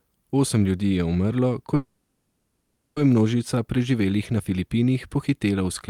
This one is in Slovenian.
Osem ljudi je umrlo, ko je množica preživelih na Filipinih pohitela v